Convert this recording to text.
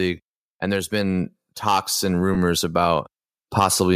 League. And there's been talks and rumors about possibly